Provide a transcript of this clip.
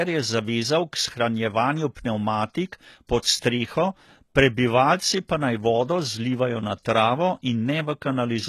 zavezal k shranjevanju pnevmatik pod streho, prebivalci pa naj vodo zlivajo na travo in ne v